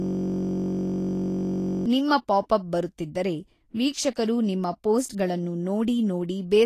ಟೈಮ್‌ಲೈನ್‌ಗಳಲ್ಲಿ ನಿಮ್ಮ pop up ಬರುತ್ತಿದ್ದರೆ ವೀಕ್ಷಕರು ನಿಮ್ಮ ಪೋಸ್ಟ್ಗಳನ್ನು ನೋಡಿ ನೋಡಿ